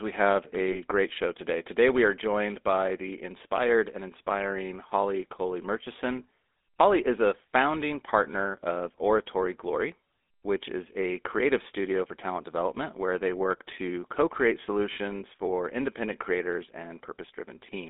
we have a great show today. Today we are joined by the inspired and inspiring Holley Kholi Murchison. Holley is a founding partner of Oratory Glory, which is a creative studio for talent development where they work to co create solutions for independent creators and purpose driven teams.